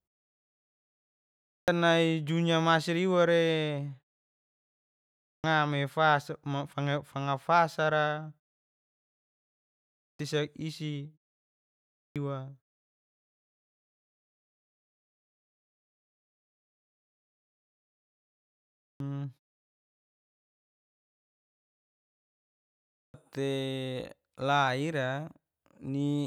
Naratan nai dunia masir iwa re fasara, is'i iwa. te la ira ni